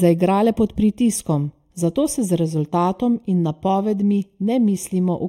zaigrale pod pritiskom, zato se z rezultatom in napovedmi ne mislimo